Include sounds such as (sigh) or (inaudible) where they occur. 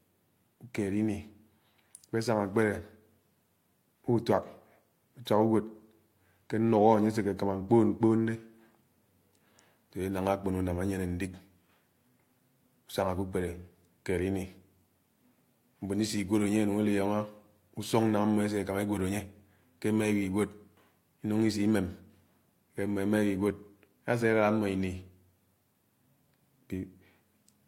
ùkééd ini àkpe sanga àkpélé útuák, utuek unwòd ke ñnúk anye asekekámá mkpoon-mkpoon, ènáng ákpon unám anúng ànyéné ndik, usángáké ùkpélé ùkēed ini, mbòn sisi-inwóa ánye enung elióngó ùsùng nángá mmọ́ ese-ekámá énwód ánye ké emá ewñwód ase àlád ámo ini (hesitation)